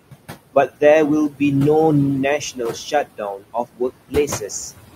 but there will be no national shutdown of workplaces